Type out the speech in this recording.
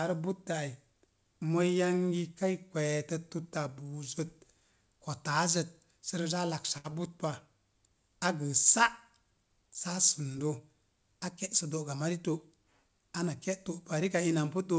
buttə ai. Mo̱o ii yangi kai kweetə tuta búuzət ko̱taazət sə rə zaa laksaa but pa. A gəə sa’ saa sundo, a ke̱'sə do̱'ga mari to. An a ke̱ to pa ri kak ina n pu